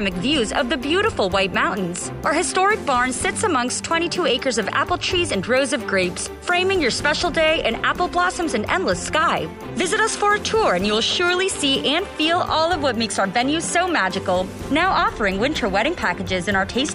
views of the beautiful White Mountains. Our historic barn sits amongst 22 acres of apple trees and rows of grapes, framing your special day in apple blossoms and endless sky. Visit us for a tour and you'll surely see and feel all of what makes our venue so magical. Now offering winter wedding packages in our tasting